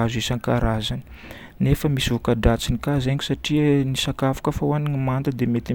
isankarazany. Nefa misy vokadratsiny ka zegny satria sakafo koafa hohanigna manta dia mety